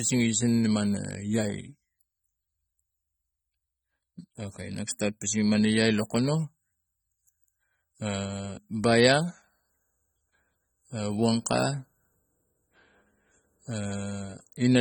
pisi isan minam a iai okai nok stat pisi mana iai lokono baia wongka